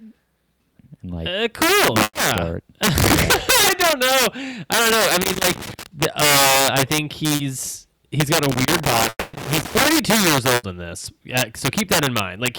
Like, uh, cool. Where yeah. I don't know. I don't know. I mean, like, the, uh, I think he's he's got a weird body. He's 42 years old in this, uh, so keep that in mind. Like,